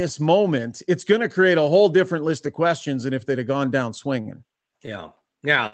this moment, it's going to create a whole different list of questions than if they'd have gone down swinging. Yeah. Yeah,